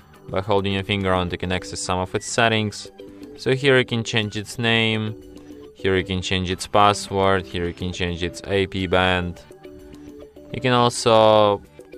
By holding your finger on you can access some of its settings. So here you can change its name, here you can change its password, here you can change its AP band, you can also